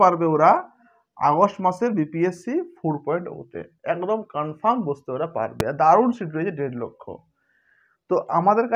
পারবে ওরা আগস্ট মাসের বিপিএসসি ফোর পয়েন্ট ওতে একদম কনফার্ম বসতে ওরা পারবে আর দারুণ সিট রয়েছে দেড় লক্ষ তো আমাদের